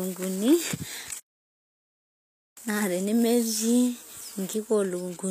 olukunguni, na tenemetii inkikolunguni,